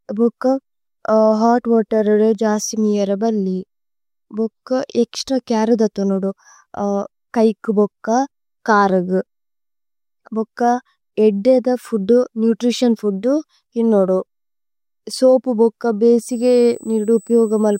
ബുക്ക। Hot water ജസി മീരു ബല്ലി ബുക്ക ഏക്സ്ത്ര। കരധതുനുദു കൈ കൈകുദു ബുക്ക ഏദ്ദേ ധ। ഫൂദു നുത്രിതിഓന് ഫൂദു ഇന്നുദു സോപ് ബുക്ക। ബസിഗേ നീരു പിയോഗ